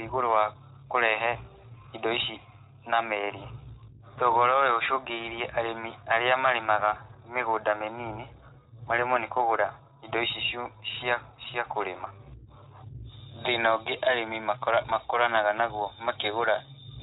igũrũ wa kũrehe indo ici na meri. Thogora ũyũ ũcũngĩrĩirie arĩmi arĩa marĩmaga mĩgũnda mĩnini, maremwo nĩ kũgũra indo ici cia cia kũrĩma. Thĩna ũngĩ arĩmi makoranaga naguo makĩgũra